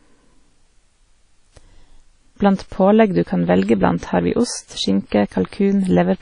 Blant pålegg du kan velge blant har vi ost, skinke, kalkun,